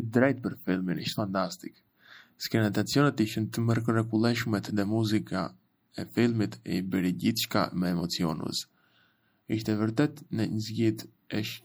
të drejtë për filmin, ishte fantastik... skenat e aksionit ishin të mrekullueshme dhe muzika e filmit e bëri gjithçka më emocionuese. Ishte vërtet një zgjedhje e